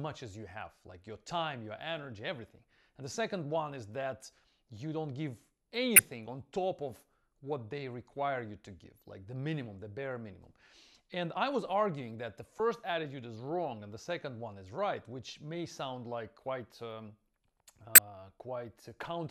much as you have, like your time, your energy, everything. And the second one is that you don't give anything on top of what they require you to give, like the minimum, the bare minimum. And I was arguing that the first attitude is wrong and the second one is right, which may sound like quite um, uh, quite